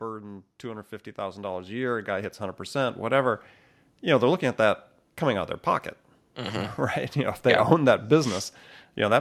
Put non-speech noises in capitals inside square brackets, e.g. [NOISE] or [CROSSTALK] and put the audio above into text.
burdened $250,000 a year, a guy hits 100%, whatever, you know, they're looking at that coming out of their pocket, mm-hmm. [LAUGHS] right? You know, if they yeah. own that business, you know, that